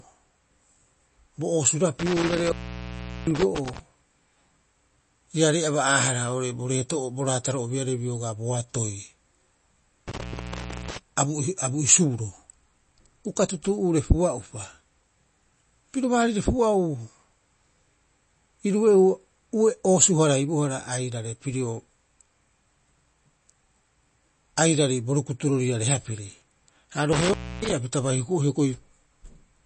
bo oosurapiu iaarei aba'aahara bo raataro'obiarei biogaa boatoi, abu'i suburo, uka tutu'uure pua'upa. Piro baarire pu'au irue'uu oosu- haraibohara airare pirio airari bo rukutororiarehapiri. Ha ii'aa pita bai huku'oe hioko'i